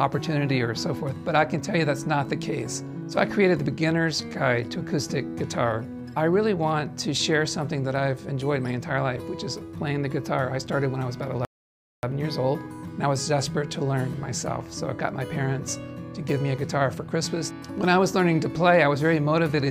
opportunity or so forth. But I can tell you that's not the case. So I created the Beginner's Guide to Acoustic Guitar. I really want to share something that I've enjoyed my entire life, which is playing the guitar. I started when I was about 11 years old, and I was desperate to learn myself. So I got my parents to give me a guitar for Christmas. When I was learning to play, I was very motivated